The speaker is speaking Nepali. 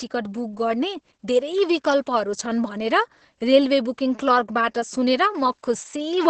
टिकट बुक गर्ने धेरै विकल्पहरू छन् भनेर रेलवे बुकिङ क्लर्कबाट सुनेर म खुसी